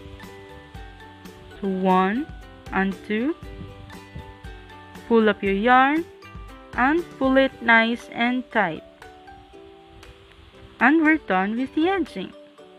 to one and two. Pull up your yarn and pull it nice and tight. And we're done with the edging.